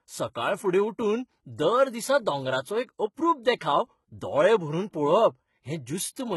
सकाळफुडें उठून दर दिसा दोंगरांचो एक अपरूप देखाव दोळे भरून पळोवप हें ज्युस्त